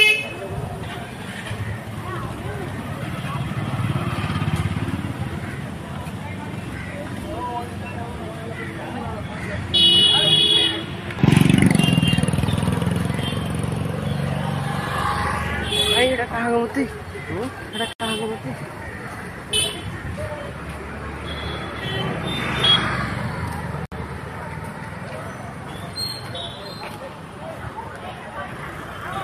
Kalang putih. Hmm? Ada kalang putih.